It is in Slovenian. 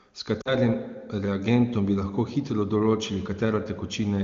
S katerim reagentom bi lahko hitro določili, katera tekočina